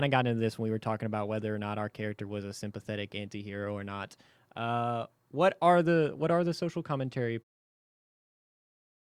of got into this when we were talking about whether or not our character was a sympathetic antihero or not. Uh, what are the what are the social commentary, political commentary uh,